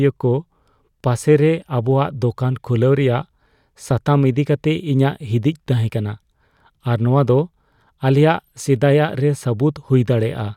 ᱠᱚ ᱯᱟᱥᱮᱨᱮ ᱟᱵᱚᱣᱟᱜ ᱫᱳᱠᱟᱱ ᱠᱷᱩᱞᱟᱹᱣ ᱨᱮᱭᱟᱜ ᱥᱟᱛᱟᱢ ᱤᱫᱤ ᱠᱟᱛᱮ ᱤᱧᱟᱹᱜ ᱦᱤᱫᱤᱡ ᱛᱟᱦᱮᱸ ᱠᱟᱱᱟ ᱟᱨ ᱱᱚᱶᱟ ᱫᱚ ᱟᱞᱮᱭᱟᱜ ᱥᱮᱫᱟᱭᱟᱜ ᱨᱮ ᱥᱟᱹᱵᱩᱫ ᱦᱩᱭ ᱫᱟᱲᱮᱭᱟᱜᱼᱟ ᱾